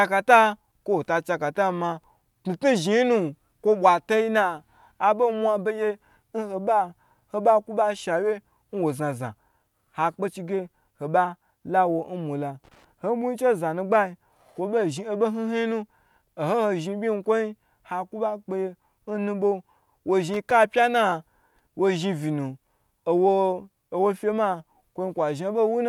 kata kwo wota zhin wa che akatan ma tnu tnu zhni yi nu kwo bwatoyi na abo mwa be gye n hoba kuba sha wye nba zhna zhna ha kpe chige hoba lawo n mula nho bugyi che zanu gbayi kwo bo zhni obo hn hn yi no hakuba kpeye n nubo, wozhi yinka pyanun wo zhni vinun owofe ma kwon kwa zhn abo wuna